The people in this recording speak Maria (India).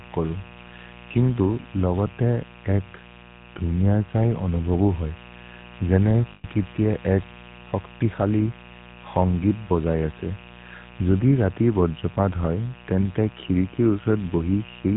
करु, किन्तु लगते एक् धुनिअ छै अनुभवु है, जेनै प्रकितिये एक् हक्ति खलि हन्गित् बजै असे। जोदि रति बर्जोपद् है, तेन् ते खिरि कि उसद् बहि सेइ